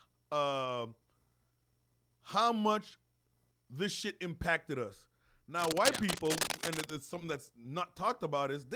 uh, how much this shit impacted us. Now, white yeah. people, and it's something that's not talked about, is they